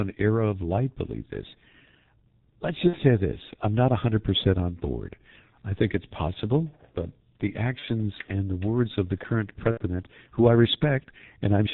on Era of Light believe this. Let's just say this I'm not 100% on board. I think it's possible, but the actions and the words of the current president, who I respect and I'm